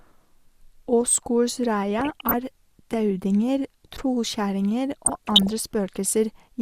Åsgårdsreia er daudinger, trollkjerringer, og andre spøkelser,